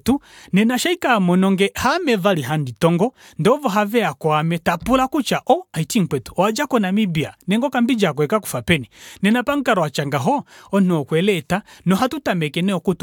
nena shaa ashike amononge aame vali handi tongo ndee ovo haveya kwaame tapula kutya ohh haiti mukwetu owadja ko namibia nenge okambidja aako owekakufa peni nena pamukalo watya ngaho omunhu okweeleeta nohatu tameke nee